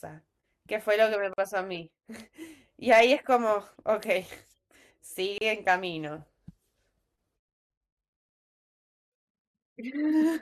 que fue lo que me pasó a mí. Y ahí es como, ok, sigue en camino.